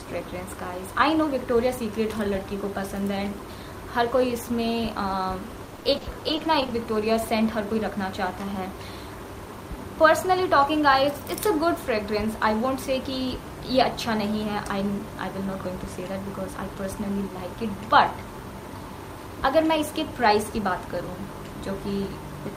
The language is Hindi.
fragrance guys I know Victoria secret हर लड़की को पसंद है हर कोई इसमें uh, एक एक ना एक विक्टोरिया सेंट हर कोई रखना चाहता है personally talking I it's a good fragrance I want say कि ये अच्छा नहीं है I I will not going to say that because I personally like it but अगर मैं इसके प्राइस की बात करूँ जो कि